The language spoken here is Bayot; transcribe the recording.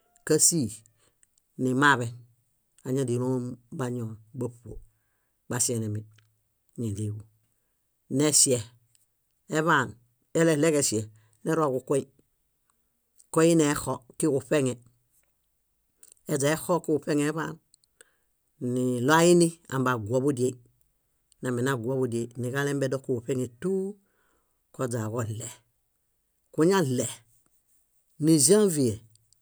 . Kásii, nimaaḃe. Adia níloom bañon, báṗuo baŝenemi. Néɭeeġu neŝe, aḃaan eleleġeŝe neroġukuoĩ. Koinexo kiġuṗeŋe. Eźa exo kuġuṗeŋeeḃaan, niɭoaini abaguoḃudieĩ. Nambenaguo budieĩ niġalembedo kuġuṗeŋe túu koźaġoɭe. Kuñaɭe, níĵãvie,